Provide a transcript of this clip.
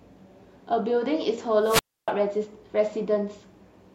a building is hollow residents